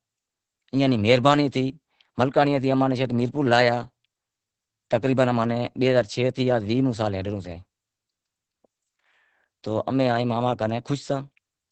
ایئاں نیں مہربانی تھی، ملکانڑی سیں شیٹ اماں نیں میرپور لایا تقریبن اماں نیں بئے ہزار چھ اے ویہوں سال ہلیو سے تو امیں آئے ماما کناں خوش ساں،